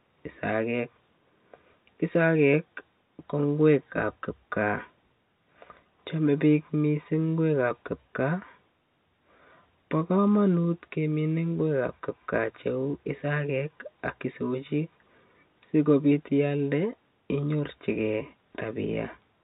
isagek isagek ko ngwekab kipkaa chomei biik mising' ngwekab kipkaa bo kamanut kemin ngwek ab kipkaa cheu isakek ak isochik sikobit ialde inyorchigei chepkondok